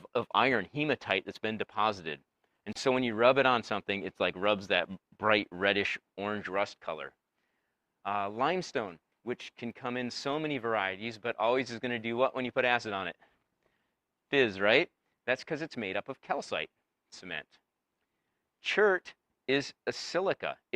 of iron, hematite that's been deposited. And so when you rub it on something, it's like rubs that bright reddish orange rust color. Uh, limestone, which can come in so many varieties, but always is going to do what when you put acid on it? fizz, right? That's because it's made up of calcite cement. Chert is a silica.